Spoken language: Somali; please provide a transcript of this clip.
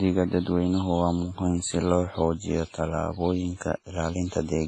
Uhdhigga dadweynaha waa muhiim si loo xoojiyo tallaabooyinka ilaalinta